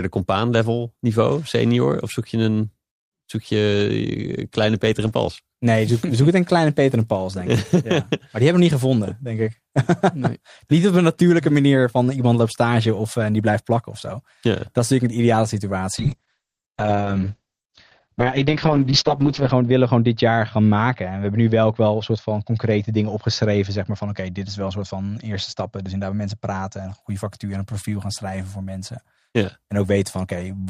compaan level niveau, senior? Of zoek je een zoek je eh, kleine Peter en Pals? Nee, zoek, zoek het een Kleine Peter en Pauls, denk ik. Ja. Maar die hebben we niet gevonden, denk ik. Nee. niet op een natuurlijke manier van iemand loopt stage of eh, die blijft plakken of zo. Dat is natuurlijk een ideale situatie. Ehm, maar ja, ik denk gewoon, die stap moeten we gewoon willen gewoon dit jaar gaan maken. En we hebben nu wel ook wel een soort van concrete dingen opgeschreven. Zeg maar van oké, dit is wel een soort van eerste stappen. Dus inderdaad met mensen praten en een goede vacature en een profiel gaan schrijven voor mensen. Ja. En ook weten van, oké,